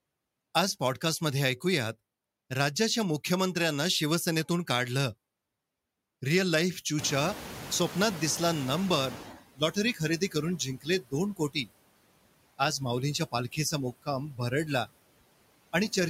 आज पॉडकास्टमध्ये ऐकूयात राज्याच्या मुख्यमंत्र्यांना शिवसेनेतून काढलं रिअल लाईफ चूच्या स्वप्नात दिसला नंबर लॉटरी खरेदी करून जिंकले दोन कोटी आज माऊलींच्या पालखीचा मुक्काम भरडला आणि